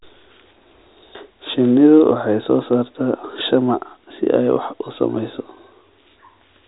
Shinnidu waxay soo saartaa shamac si ay wax u samayso.